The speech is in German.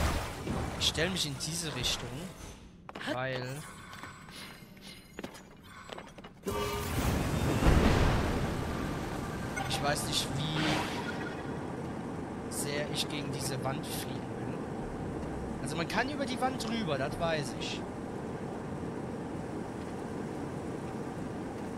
Ich stelle mich in diese Richtung, weil... Ich weiß nicht, wie sehr ich gegen diese Wand fliegen will. Also man kann über die Wand drüber, das weiß ich.